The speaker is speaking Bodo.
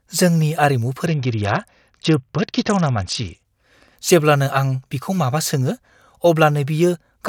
जोंनि आरिमु फोरोंगिरिया जोबोद गिथावना मानसि। जेब्लानो आं बिखौ माबा सोङो, अब्लानो बियो